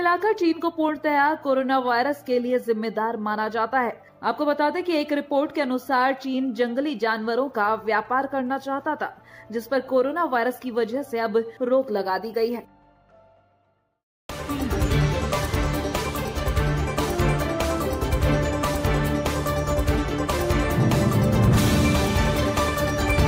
मिलाकर चीन को पूर्णतया कोरोना वायरस के लिए जिम्मेदार माना जाता है आपको बता दें कि एक रिपोर्ट के अनुसार चीन जंगली जानवरों का व्यापार करना चाहता था जिस पर कोरोना वायरस की वजह से अब रोक लगा दी गई है